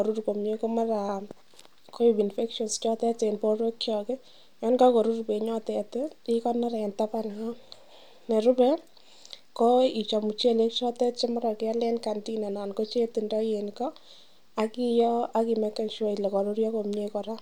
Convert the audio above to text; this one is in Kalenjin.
komie ko mara koibbcs infection Cs choton en borwek Chok AK yegakorur bendo ikonor en taban yoton nerube ko ichop muchelek choton keyole en kantin anan kochetindoi en ko AK iyoo akimeken Cs sure Cs Kole karurio komie koraa